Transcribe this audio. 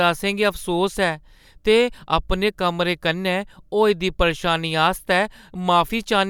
दा असें गी अफसोस ऐ ते अपने कमरे कन्नै होई दी परेशानी आस्तै माफी